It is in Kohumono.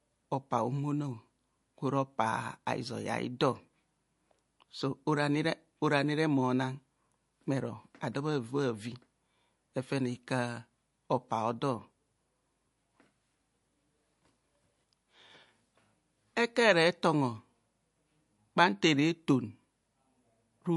hopa ahumono gwora hopa ahizoi aidor so oranire oranire mona mmero adobhavi bhavi efene okar hopa a’ hodor, ekere tongho mmantere ton